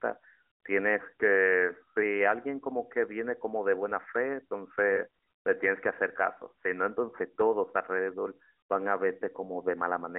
tienes que, si alguien como que viene como de buena fe, entonces le tienes que hacer caso. Si no, entonces todos alrededor van a verte como de mala